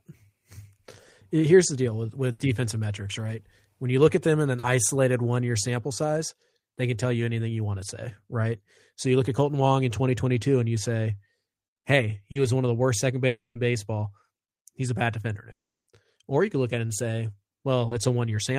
Here's the deal with, with defensive metrics, right? When you look at them in an isolated one year sample size, they can tell you anything you want to say, right? So you look at Kolten Wong in 2022 and you say, hey, he was one of the worst second baseball he's a bad defender Or you could look at it and say, well, it's a one year